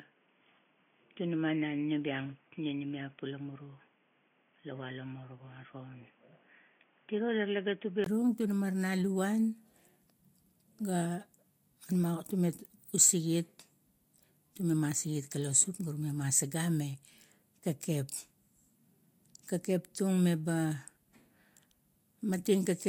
tunama na nap iang ula mumuru, walo morowa re-un. Tiro, tale gat ubi rung, tunamar na luvan ga magasor u sigit, tume masigit kalosup, ga rume masaga e kekep. Kekep tug meba mating kekep